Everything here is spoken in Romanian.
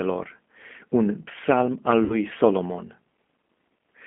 un psalm al lui Solomon.